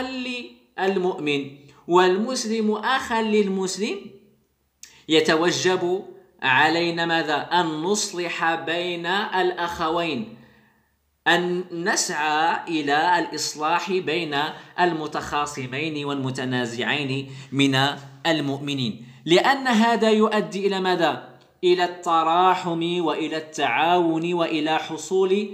للمؤمن والمسلم أخا للمسلم يتوجب علينا ماذا؟ أن نصلح بين الأخوين أن نسعى إلى الإصلاح بين المتخاصمين والمتنازعين من المؤمنين لأن هذا يؤدي إلى ماذا؟ إلى التراحم وإلى التعاون وإلى حصول